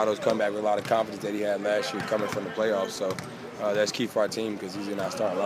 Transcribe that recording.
those come back with a lot of confidence that he had last year coming from the playoffs. So uh, that's key for our team because he's in our starting